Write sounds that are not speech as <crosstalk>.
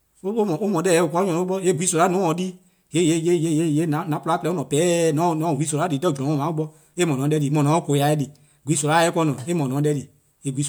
Eh no deh :eh :korn-a nyor :due' bo, :yee' gwehn soma: :mor :on :taa-or 'di <hesitation> :yee' :an :porluh-a klehkpeh or :ne :peheh', <hesitation> :mor :on se gwehn soma' di 'de 'we-eh: :dao' bo :yee' eh :mor :on :se-' deh di, mor :on :se-' :koo:-yor-eh-a 'jeh di, :mor gwehn soma' se 'o eh ken :ne, :yee' eh :mor :on :se-' deh di, :yee' gwehn